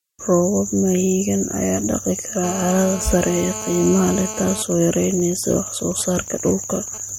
Roobab mahiigaan ah ayaa dhaqi kara carrada sare ee qiimaha leh, taasoo yareyneysa wax soo saarka dhulka.